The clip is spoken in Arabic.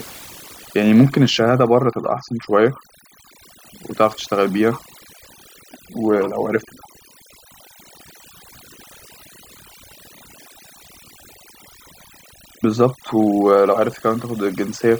يعني ممكن الشهادة بره تبقى أحسن شوية وتعرف تشتغل بيها ولو عرفت بالظبط ولو عرفت كمان تاخد الجنسية